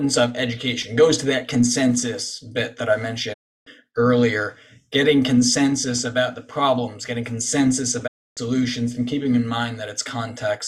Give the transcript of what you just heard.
of education goes to that consensus bit that I mentioned earlier getting consensus about the problems getting consensus about solutions and keeping in mind that it's context